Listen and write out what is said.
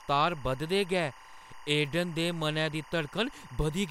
रफ्तार बधदे गै ऐडन दे मनै दी धड़कन बधी